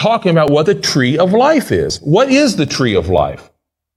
talking about what the tree of life is. What is the tree of life?